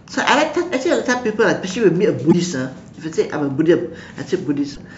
so I like that actually a type of people especially we meet a buddhist ah if they say I'm a buddhism I say buddhist ah